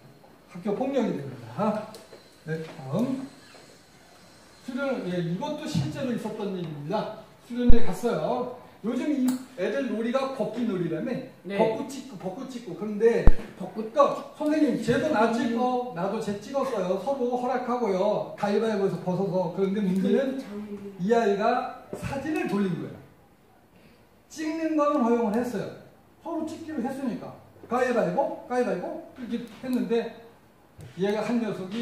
학교 폭력이 됩니다. 네, 다음. 수련, 예, 이것도 실제로 있었던 일입니다. 수련회 갔어요. 요즘 이 애들 놀이가 벚기 놀이라며 네. 벚꽃 찍고 벚꽃 찍고 그런데 벚꽃도 선생님 쟤도 나찍고 나도 쟤 찍었어요 서로 허락하고요 가위바위보에서 벗어서 그런데 문제는 이 아이가 사진을 돌린 거예요 찍는 거는 허용을 했어요 서로 찍기로 했으니까 가위바위보 가위바위보 이렇게 했는데 얘가 한 녀석이